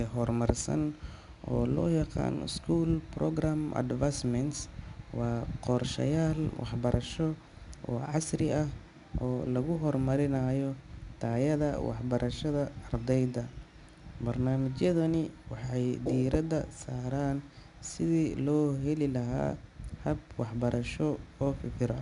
horumarsan, oo loo yaqaan school programme advancements, waa qorshayaal waxbarasho oo casri ah oo lagu horumarinayo tayada waxbarashada ardayda. Barnaamijyadani waxay diiradda saaraan sidii loo heli lahaa hab waxbarasho oo firfircoon,